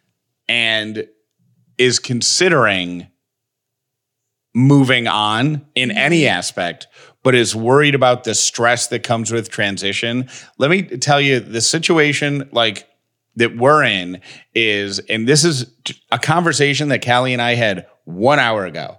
and is considering moving on in mm-hmm. any aspect, but is worried about the stress that comes with transition. Let me tell you the situation like that we're in is, and this is a conversation that Callie and I had one hour ago.